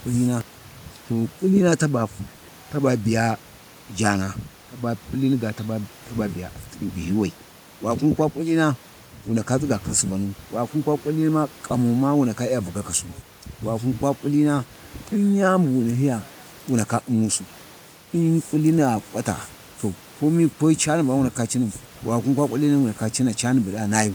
ƙulina, to ƙulina tab-taba biya jana taba ƙulini ga taba biya arʒkin ɗi yuuwai, wa kwa khin ƙulina, wu ndaka tsiga khin Subanu, wake, p’a ƙulinima ƙamu ma'wu ndaka lya bugakasu, wa kwa khin ƙulina ɗin yani buwi nahyiya, wu ndaka U’mmusu ɗin kulini a p’ala, to komi ko cani ba wu ndaka cinau, wa kwa khin ƙulini wu ndaka cina canu bu ɗaba nayu,